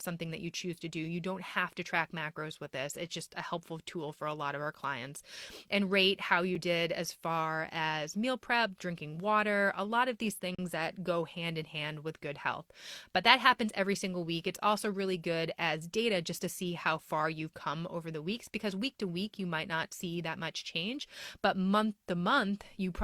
something that you choose to do. You don't have to track macros with this. It's just a helpful tool for a lot of our clients. And rate how you did as far as meal prep, drinking water, a lot of these things that go hand in hand with good health. But that happens every single week. It's also really good as data just to see how far you've come over the weeks because week to week you might not see that much change, but month to month you